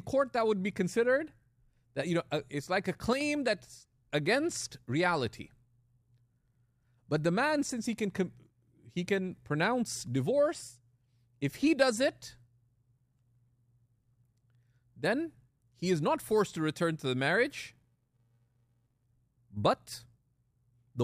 court that would be considered that, you know, uh, it's like a claim that's against reality. But the man, since he can, he can pronounce divorce, if he does it, then he is not forced to return to the marriage, but the